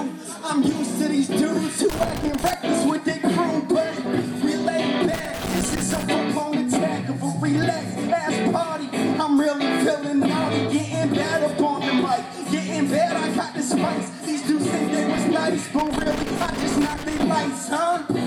I'm used to these dudes who acting reckless with their crew, but we lay back. This is a full-blown attack of a relaxed ass party. I'm really feeling naughty, getting bad up on the mic. Getting bad, I got the spice. These dudes think they was nice, but really, I just knocked their lights, huh?